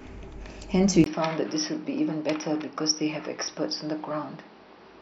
hence we found that this will be even better because they have experts on the ground